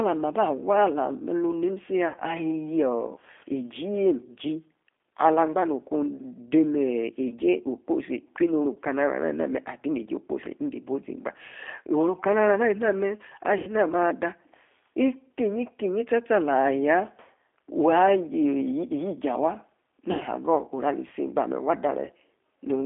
alinamer adim ejie. okposi. ibi-bu. tie. oru-okana-naro ana. ali-nammer. ali-nammer ada. ni-keyi-kieyi sta-sta. alah. ya. waa. eyie-ijie. awaa. na. aha-agor. oru. ali-so-rgba eaa dareti